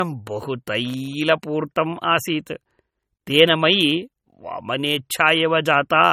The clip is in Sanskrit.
बहु तैलपूर्तम् आसीत्, तेन मयि वमनेच्छा एव जाता।